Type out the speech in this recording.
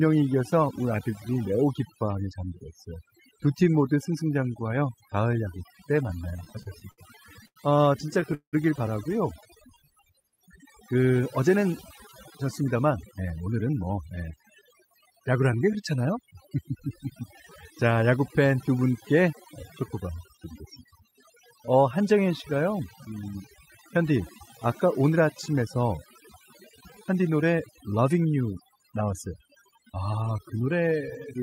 공룡이 이겨서 우리 아들들이 매우 기뻐하며 잠들었어요. 두 팀 모두 승승장구하여 가을 야구 때 만나요 하셨습니다. 어, 진짜 그러길 바라고요. 그 어제는 졌습니다만 예, 오늘은 뭐 예, 야구라는 게 그렇잖아요. 자, 야구 팬 두 분께 예, 초코바 드리겠습니다. 어, 한정현 씨가요. 음, 현디 아까 오늘 아침에서 현디 노래 Loving You 나왔어요. 아, 그 노래를